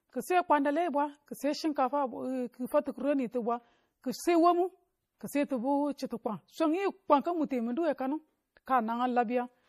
ki̱ se kwandale bwe ki se chikafa fati̱ kuruni bwa ki se wamu ki see chitu kwang swangi kwan ka mutemindu we kanu ka nangang labiyang